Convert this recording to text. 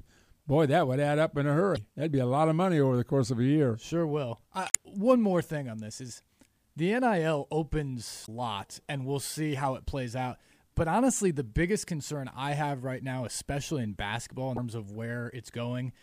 boy, that would add up in a hurry. That'd be a lot of money over the course of a year. Sure will. I, one more thing on this is the NIL opens lot, and we'll see how it plays out. But honestly, the biggest concern I have right now, especially in basketball, terms of where it's going,